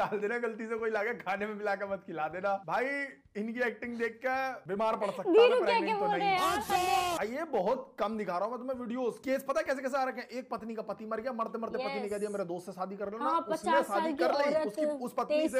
डाल देना गलती से कोई लागे खाने में मिला मत खिला देना भाई इनकी एक्टिंग देख के बीमार पड़ सकता है तो नहीं ये बहुत कम दिखा रहा हूँ मैं तुम्हें वीडियो केस पता है कैसे कैसे आ रखे हैं एक पत्नी का पति मर गया मरते मरते पति ने कह दिया मेरे दोस्त से शादी कर लेना हाँ, उसने शादी कर ली उसकी उस पत्नी से